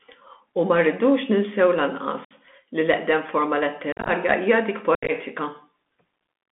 U ma rridux ninsew lanqas li l-eqdem forma letterarja hija dik poetika.